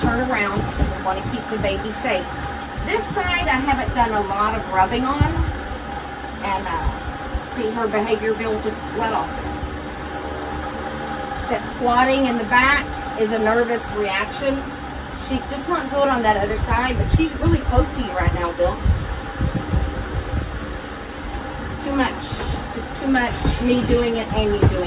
turn around. We want to keep the baby safe. This side I haven't done a lot of rubbing on and uh, see her behavior Bill, just let off. That squatting in the back is a nervous reaction. She's just not good on that other side, but she's really close to you right now, Bill. Too much. It's too much me doing it and you doing